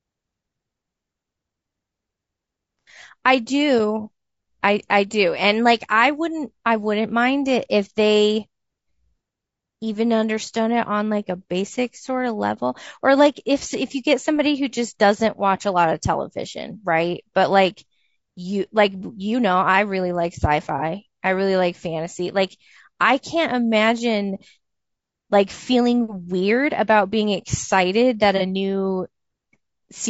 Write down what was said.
I do. I I do. And like I wouldn't I wouldn't mind it if they even understand it on like a basic sort of level or like if if you get somebody who just doesn't watch a lot of television right but like you like you know I really like sci-fi I really like fantasy like I can't imagine like feeling weird about being excited that a new